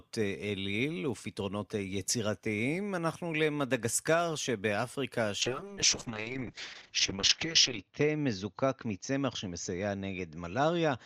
אה, אליל ופתרונות אה, יצירתיים. אנחנו למדגסקר שבאפריקה, שם משוכנעים שמשקה של תה מזוקק מצמח שמסייע נגד מלריה,